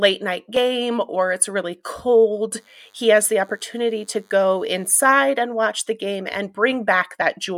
late night game or it's really cold, he has the opportunity to go inside and watch the game and bring back that